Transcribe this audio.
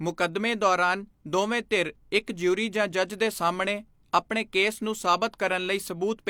ਮੁਕੱਦਮੇ ਦੌਰਾਨ ਦੋਵੇਂ ਧਿਰ ਇੱਕ ਜਿਊਰੀ ਜਾਂ ਜੱਜ ਦੇ ਸਾਹਮਣੇ ਆਪਣੇ ਕੇਸ ਨੂੰ ਸਾਬਤ ਕਰਨ ਲਈ ਸਬੂਤ